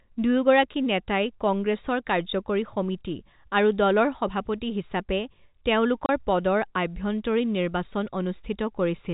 দুয়োগৰাকী নেতাই কংগ্ৰেছৰ কাৰ্যকৰী সমিতি আৰু দলৰ সভাপতি হিচাপে তেওঁলোকৰ পদৰ আভ্যন্তৰীণ নিৰ্বাচন অনুষ্ঠিত কৰিছিল।